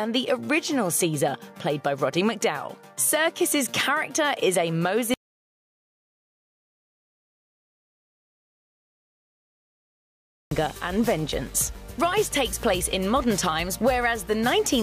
than the original Caesar, played by Roddy McDowall. Serkis's character is a Moses anger and vengeance. Rise takes place in modern times, whereas the